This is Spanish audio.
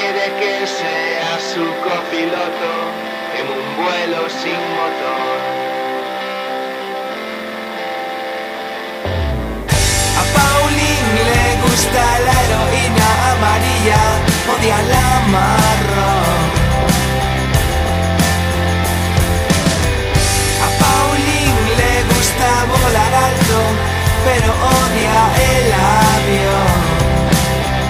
Quiere que sea su copiloto en un vuelo sin motor.